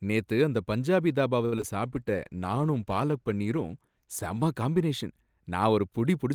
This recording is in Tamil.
நேத்து அந்த பஞ்சாபி தாபாவுல சாப்பிட்ட நாணும் பாலக் பனீரும் செம்ம காம்பினேஷன், நான் ஒரு புடி